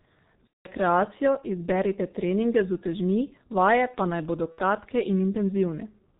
rekreacijo izberite treninge z utežmi, vaje pa naj bodo kratke in intenzivne.